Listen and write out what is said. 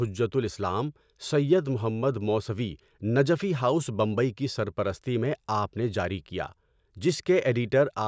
حُجَّۃُ الاسلام سید محمد موسَوِی نَجَفی ہاؤس بمبئی کی سرپرستی میں آپ نے جاری کیا جس کے ایڈیٹر